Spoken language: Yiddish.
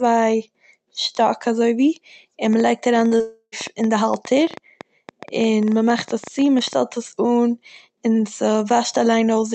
צוויי שטאק אזויווי, און מ'לייגט אריין די אין די האלטער, און מ'מאכט עס צו, מ'שטעלט עס אן, און ס'וואשט אליין אויס די